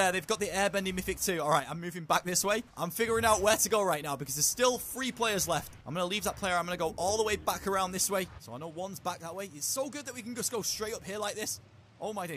there. They've got the airbending mythic too. All right, I'm moving back this way. I'm figuring out where to go right now because there's still three players left. I'm going to leave that player. I'm going to go all the way back around this way. So I know one's back that way. It's so good that we can just go straight up here like this. Oh my days,